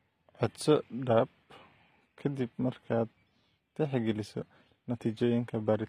Codso DAP ka dib markaad tixgeliso natiijooyinka